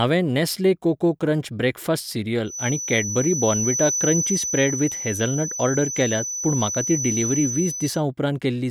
हांवें Nestle cocoa crunch breakfast cereal आनी Cadbury Bournvita crunchy spread with hazelnut order केल्यात पूण म्हाका ती डिलिव्हरी वीस दिसा उपरांत केल्ली